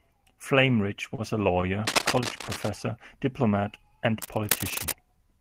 Flamerich was a lawyer, college professor, diplomat, and politician.